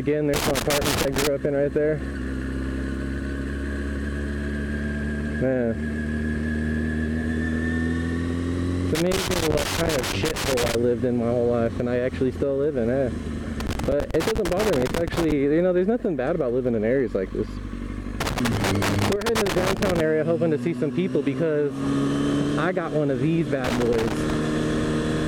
again, there's my apartments I grew up in right there. Man, it's amazing what kind of shithole I lived in my whole life and I actually still live in it. Eh? But it doesn't bother me. It's actually, you know, there's nothing bad about living in areas like this. So we're heading to the downtown area hoping to see some people because I got one of these bad boys.